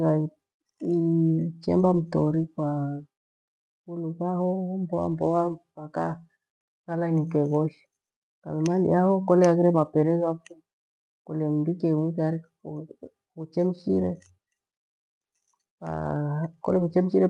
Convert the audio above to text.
ichemba motori kwa hulugha ho mboamboa mpaka ghalainike ghoshe ukamimalia ho kole haghire mapere ghafo kule vike ingiu tayari kuchemshire kole kuchemshire ho